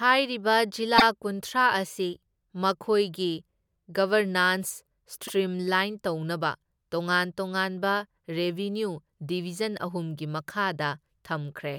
ꯍꯥꯏꯔꯤꯕ ꯖꯤꯂꯥ ꯀꯨꯟꯊ꯭ꯔꯥ ꯑꯁꯤ ꯃꯈꯣꯏꯒꯤ ꯒꯕꯔꯅꯥꯟꯁ ꯁꯇ꯭ꯔꯤꯝꯂꯥꯏꯟ ꯇꯧꯅꯕ ꯇꯣꯉꯥꯟ ꯇꯣꯉꯥꯟꯕ ꯔꯦꯚꯤꯅ꯭ꯌꯨ ꯗꯤꯕꯤꯖꯟ ꯑꯍꯨꯝꯒꯤ ꯃꯈꯥꯗ ꯊꯝꯈ꯭ꯔꯦ꯫